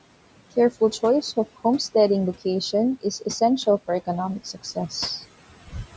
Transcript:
Careful choice of homesteading location is essential for economic success.